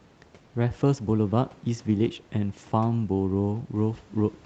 Raffles Boulevard East Village and Farnborough Road